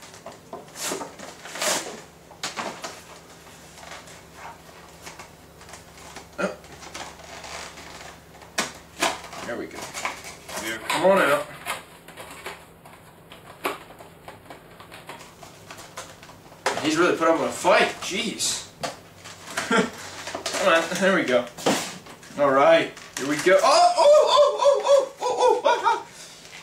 There we go. Yeah, come on out. He's really put up a fight. Jeez. Come on, there we go. All right, here we go. Oh, oh, oh, oh, oh, oh, oh.